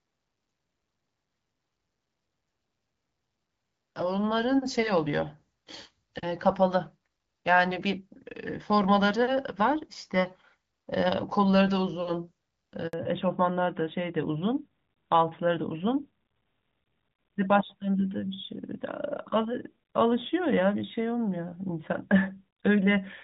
E, Onların şey oluyor e, kapalı. Yani bir e, formaları var işte e, kolları da uzun e, eşofmanlar da şey de uzun altları da uzun ve başlarında da bir şey bir de al- alışıyor ya bir şey olmuyor insan. Öyle